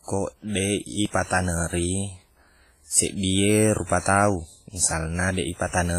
deq ipataneri seddi e rupa tau. Misalna, deq ipataneri